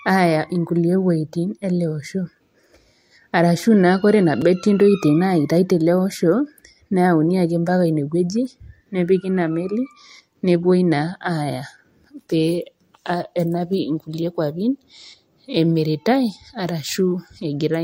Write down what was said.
aaya inkulie wuejitin ele osho, arashu naa Kore pee etii intokitin nayaaitai tele osho, nepiki Ina meli, nepuoi naa aaya pee enapi inkulie kwapi emiritai arashu egirai